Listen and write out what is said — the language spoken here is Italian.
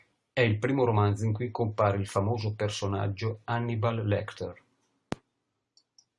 È il primo romanzo in cui compare il famoso personaggio Hannibal Lecter.